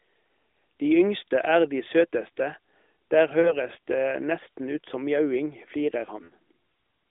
De yngste er de søteste, der høres det nesten ut som mjauing, flirer han.